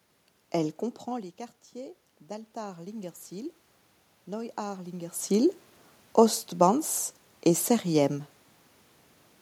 Elle comprend les quartiers d'Altharlingersiel, Neuharlingersiel, Ostbense et Seriem.